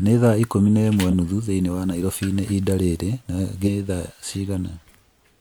nĩ thaa ikũmi na ĩmwe nuthu thĩinĩ wa Nairobi-inĩ ihinda rĩrĩ, na ni thaa cigana